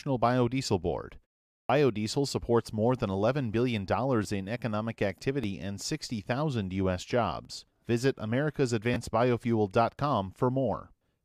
Biodiesel Board. Biodiesel supports more than $11 billion in economic activity and 60,000 U.S. jobs. Visit americasadvancedbiofuel.com for more.